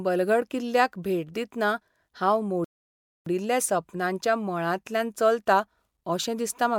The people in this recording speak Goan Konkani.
कुंभलगढ किल्ल्याक भेट दितना हांव मोडील्ल्या सपनांच्या मळांतल्यान चलतां अशें दिसता म्हाका.